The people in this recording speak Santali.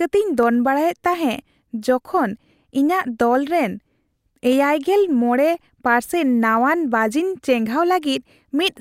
ᱨᱟᱹᱥᱠᱟᱹᱛᱤᱧ ᱫᱚᱱ ᱵᱟᱲᱟᱭᱮᱫ ᱛᱟᱦᱮᱸ ᱡᱚᱠᱷᱚᱱ ᱤᱧᱟᱹᱜ ᱫᱚᱞᱨᱮᱱ ᱗᱕% ᱱᱟᱣᱟᱱ ᱵᱟᱹᱡᱤᱱ ᱪᱮᱸᱜᱷᱟᱣ ᱞᱟᱹᱜᱤᱫ ᱢᱤᱫ